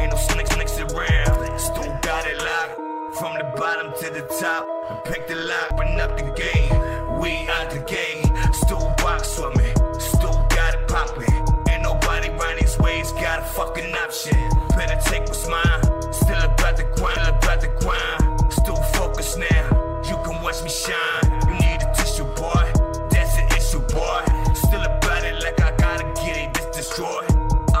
Ain't no snakes around, still got it locked. From the bottom to the top, I pick the lock, open up the gate, we out the gate. Still box with me, still got it poppin'. Ain't nobody running these ways got a fucking option. Better take what's mine, still about to